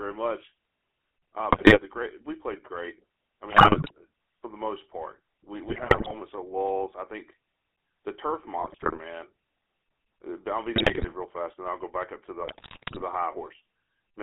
very much. Uh, but yeah, the great we played great. I mean, I was for the most part. We we had our moments of lulls. I think the turf monster, man. Uh, I'll be negative real fast, and I'll go back up to the to the high horse. Man,